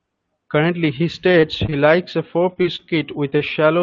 Currently he states he likes a four-piece kit with a shallow